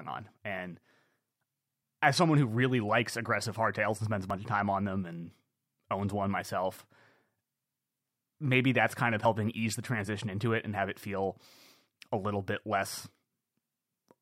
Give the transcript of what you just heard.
on. And as someone who really likes aggressive hardtails and spends a bunch of time on them and owns one myself, maybe that's kind of helping ease the transition into it and have it feel a little bit less